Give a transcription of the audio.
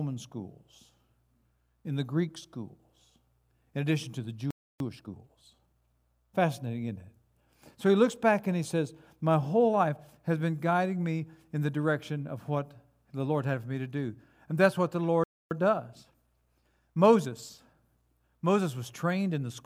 Roman schools, in the Greek schools, in addition to the Jewish schools. Fascinating, isn't it? So he looks back and he says, My whole life has been guiding me in the direction of what the Lord had for me to do. And that's what the Lord does. Moses. Moses was trained in the